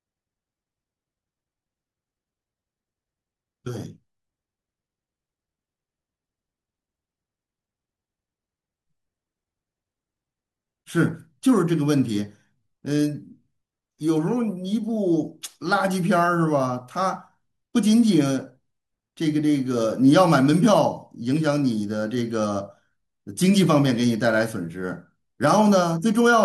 对。是，就是这个问题。嗯，有时候一部 垃圾片儿是吧？它不仅仅这个这个，你要买门票，影响你的这个经济方面给你带来损失。然后呢，最重要